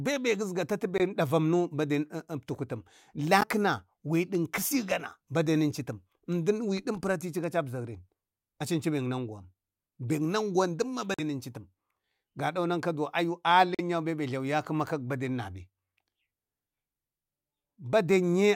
benben gasgatu ten atu dəvamno baden aptukutəm. Lakəna widənkasi gana badenamcatum emdan widin paratici saicabzak ren a cuncu bak nanguwan bak nanguwan dumma baden numcutm gadau nanka duwan ayu aalin yau beebee jlamiya kuma kak baden na bee. Badenyee